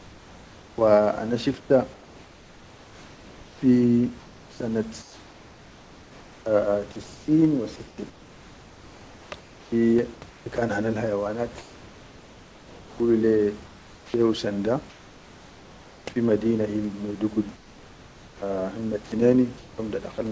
wa ana shifta fi sanat tisʼin wa sitte fibikanat hanal hayanwat al bigulu leyya shehu sanda fi madina hil Maiduguri hinna tineni yom da da khalna